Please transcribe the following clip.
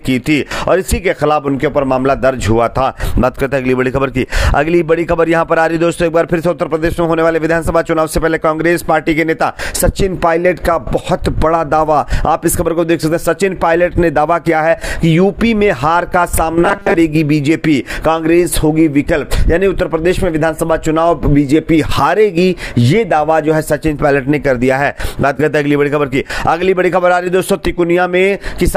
की थी और इसी के खिलाफ उनके ऊपर मामला दर्ज हुआ था बात करते अगली बड़ी खबर की अगली बड़ी खबर यहां पर आ रही दोस्तों एक बार फिर से उत्तर प्रदेश में होने वाले विधानसभा चुनाव से पहले कांग्रेस पार्टी के नेता सचिन पायलट का बहुत बड़ा दावा आप इस खबर को देख सकते हैं सचिन पायलट ने दावा किया है कि यूपी में हार का सामना करेगी बीजेपी कांग्रेस होगी विकल्प यानी उत्तर प्रदेश में विधानसभा चुनाव बीजेपी हारेगी ये दावा जो है सचिन पायलट ने कर दिया है बात करते हैं अगली बड़ी खबर की अगली बड़ी खबर आ रही दोस्तों तिकुनिया में